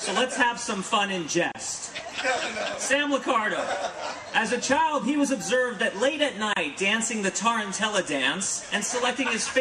So let's have some fun and jest. Sam Liccardo. As a child, he was observed at late at night dancing the Tarantella dance and selecting his